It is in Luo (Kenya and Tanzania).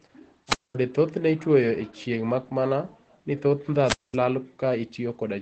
alode thoth ne ituyo e chieng makmana ni thoth ndhadhu lal ka itiyo koda